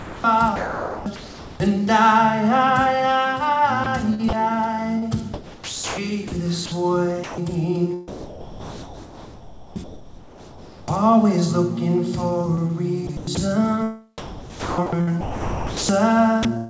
part And I, I, I stay this way. Always looking for a reason, for an answer,